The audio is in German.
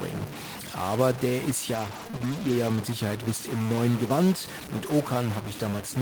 Aber der ist ja, wie ihr ja mit Sicherheit wisst, im neuen Gewand. Mit Okan habe ich damals nur